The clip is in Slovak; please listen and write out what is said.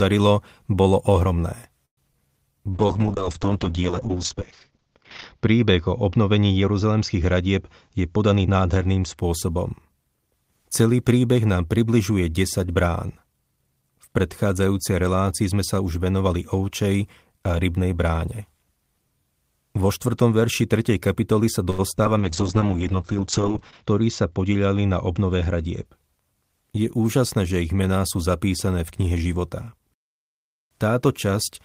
podarilo, bolo ohromné. Boh mu dal v tomto diele úspech. Príbeh o obnovení jeruzalemských radieb je podaný nádherným spôsobom. Celý príbeh nám približuje 10 brán. V predchádzajúcej relácii sme sa už venovali ovčej a rybnej bráne. Vo štvrtom verši 3. kapitoly sa dostávame k zoznamu jednotlivcov, ktorí sa podielali na obnove hradieb. Je úžasné, že ich mená sú zapísané v knihe života. Táto časť